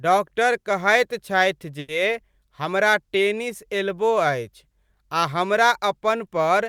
doctor कहैत छथि जे हमरा टेनिस एल्बो अछि आ हमरा अपन पर